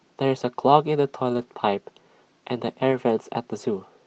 there is A clog in the Toilet Pipe and the air Vents at the Zoo